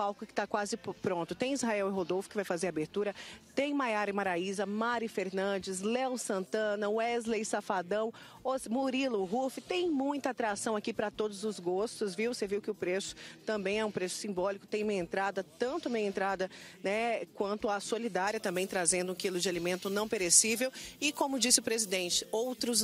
palco que está quase pronto. Tem Israel e Rodolfo, que vai fazer a abertura. Tem Maiara e Maraísa, Mari Fernandes, Léo Santana, Wesley Safadão, Os... Murilo Ruf Tem muita atração aqui para todos os gostos, viu? Você viu que o preço também é um preço simbólico. Tem uma entrada tanto também entrada, né, quanto à solidária, também trazendo um quilo de alimento não perecível. E como disse o presidente, outros